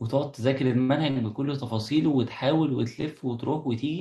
وتقعد تذاكر المنهج بكل تفاصيله وتحاول وتلف وتروح وتيجي